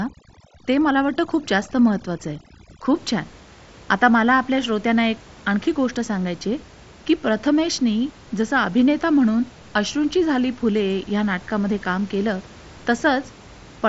ना ते मला वाटतं खूप जास्त महत्वाचं आहे खूप छान आता मला आपल्या श्रोत्यांना एक आणखी गोष्ट सांगायची की प्रथमेशनी जसं अभिनेता म्हणून अश्रूंची झाली फुले या नाटकामध्ये काम केलं तसंच